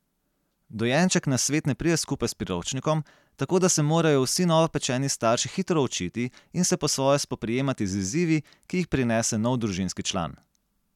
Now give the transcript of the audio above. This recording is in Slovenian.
Dojenček na svet ne pride skupaj s priročnikom, tako da se morajo vsi novopečeni starši hitro učiti in se po svoje spoprijemati z izzivi, ki jih prinese nov družinski član.